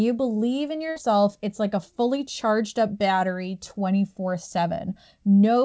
you believe in yourself, it's like a fully charged up battery 24 7. Nobody